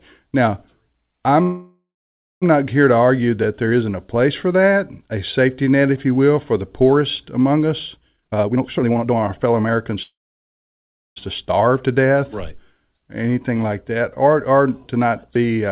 Now, I'm not here to argue that there isn't a place for that, a safety net, if you will, for the poorest among us. Uh, we don't certainly want don't want our fellow Americans to starve to death, right? Anything like that, or or to not be uh,